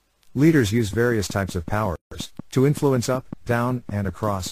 Leaders use various types of powers to influence up, down, and across